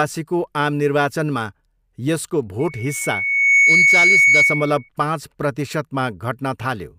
नवासीको आम निर्वाचनमा यसको भोट हिस्सा उन्चालिस दशमलव पाँच प्रतिशतमा घट्न थाल्यो।